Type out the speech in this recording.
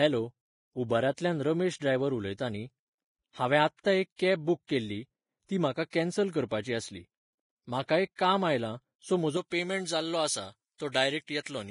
Hello, उबरांतल्यान Ramesh driver उलयता न्ही? हांवें आत्तां एक कॅब बूक केल्ली, ती म्हाका कॅन्सल करपाची आसली. म्हाका एक काम आयलां, सो म्हजो पेमेंट जाल्लो आसा, तो डायरेक्ट येतलो न्ही?